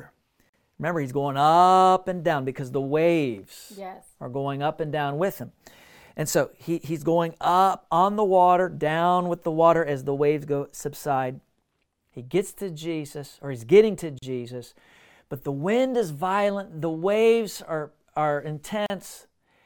Remember, he's going up and down because the waves yes. are going up and down with him. And so he, he's going up on the water, down with the water as the waves go subside. He gets to Jesus, or he's getting to Jesus, but the wind is violent, the waves are, are intense,